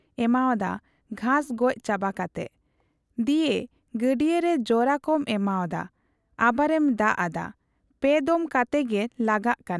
ᱮᱢᱟᱣᱟᱫᱟ ᱜᱷᱟᱸᱥ ᱜᱚᱡ ᱪᱟᱵᱟ ᱠᱟᱛᱮ, ᱫᱤᱭᱮ ᱜᱟᱹᱲᱭᱟᱹ ᱨᱮ ᱡᱚᱨᱟ ᱠᱚᱢ ᱮᱢᱟᱣᱟᱫᱟ ᱟᱵᱟᱨᱮᱢ ᱫᱟᱜ ᱟᱫᱟ᱾ ᱯᱮ ᱫᱚᱢ ᱠᱟᱛᱮ ᱜᱮ ᱞᱟᱜᱟᱜ